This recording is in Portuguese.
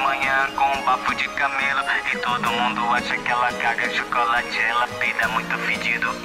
manhã com um bafo de camelo. E todo mundo acha que ela caga chocolate. Ela peida muito fedido,